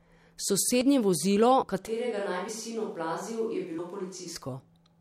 Sosednje vozilo, katerega naj bi sin oplazil, je bilo policijsko.